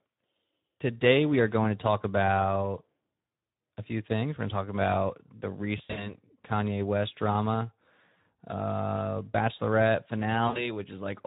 today we are going to talk about a few things. We're going to talk about the recent Kanye West drama, uh, Bachelorette finale, which is like